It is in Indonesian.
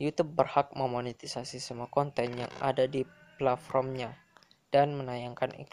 YouTube berhak memonetisasi semua konten yang ada di platformnya dan menayangkan